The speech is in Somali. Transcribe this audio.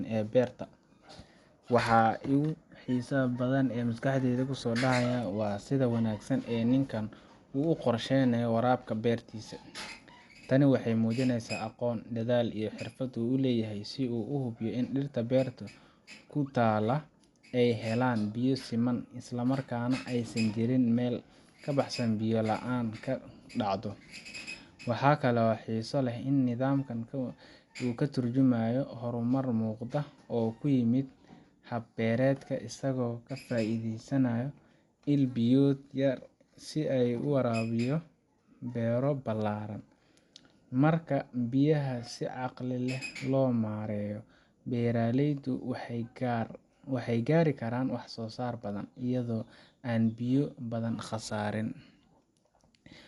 oo beerta ah, waxa ugu xiisaha badan ee maskaxdayda ku soo dhacaya waa sida wanaagsan ee ninkan u qorsheeynayo waraabka beertiisa. Tani waxay muujinaysaa aqoon, dadaal, iyo xirfad uu leeyahay si uu u hubiyo in dhirta beerta ku taalla ay helaan biyo siman, isla markaana aysan jirin meel ka baxsan oo biyo la’aan ka dhacdo. Waxaa kale oo xiiso leh in nidaamkan uu ka tarjumayo horumar muuqda oo ku yimid hab-beereedka, isagoo ka faa’iidaysanaya il-biyood yar si uu u waraabiyo beero ballaaran. Marka biyaha si caqli leh loo maareeyo, beeraleydu waxay gaari karaan wax-soo-saar badan, iyadoo aan biyo badan khasaarin.